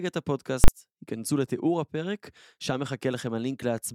את הפודקאסט, ייכנסו לתיאור הפרק, שם מחכה לכם הלינק להצבעה,